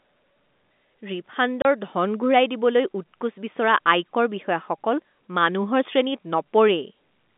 ৰিফাণ্ডৰ ধন ঘূৰাই দিবলৈ উৎকোচ বিচৰা আয়কৰ বিষয়াসকল মানুহৰ শ্ৰেণীত নপৰেই৷